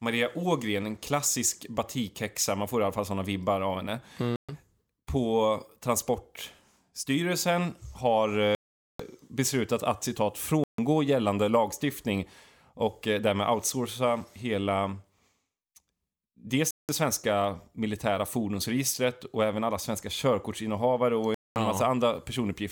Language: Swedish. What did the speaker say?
Maria Ågren, en klassisk batikhäxa, man får i alla fall sådana vibbar av henne. Mm. På Transportstyrelsen har eh, beslutat att citat frångå gällande lagstiftning och eh, därmed outsourca hela dels det svenska militära fordonsregistret och även alla svenska körkortsinnehavare och en ja. massa andra personuppgifter,